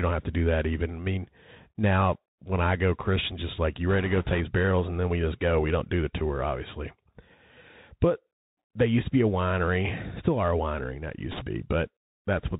don't have to do that even. I mean, now when I go, Christian just like you ready to go taste barrels, and then we just go. We don't do the tour, obviously. But they used to be a winery, still are a winery, not used to be, but that's what